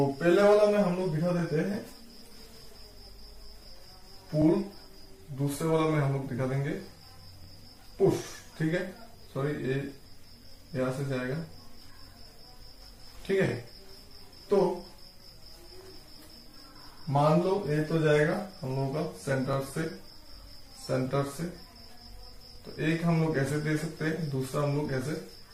पहले वाला में हम लोग दिखा देते हैं पुल दूसरे वाला में हम लोग दिखा देंगे पुश ठीक है सॉरी ये यहां से जाएगा ठीक है तो मान लो ए तो जाएगा हम लोगों का सेंटर से सेंटर से तो एक हम लोग ऐसे दे सकते हैं दूसरा हम लोग ऐसे